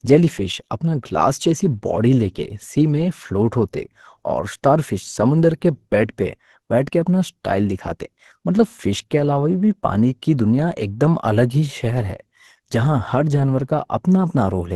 جیلی فش اپنا گلاس جیسی باڈی لے کے سی میں فلوٹ ہوتے۔ اور اسٹار فش سمندر کے بیڈ پہ بیٹھ کے اپنا سٹائل دکھاتے۔ مطلب فش کے علاوہ بھی پانی کی دنیا اگدھم الگ ہی شہر ہے جہاں ہر جانور کا اپنا اپنا رول ہے،